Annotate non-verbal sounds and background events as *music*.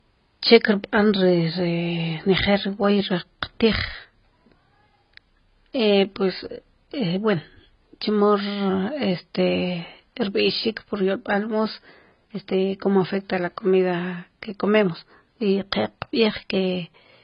che kirb'an ri ri nejel ri woy riq tij *unintelligible* chemo este rb'ixik pryolb'aal moos este ¿cómo reta la comida que comemos? I qe qb'iij ke